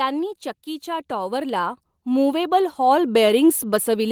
त्यांनी चक्कीच्या टॉवरला मुव्हेबल हॉल बेअरिंग्ज बसविल्या